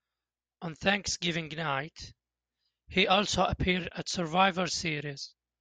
On Thanksgiving night, he also appeared at Survivor Series.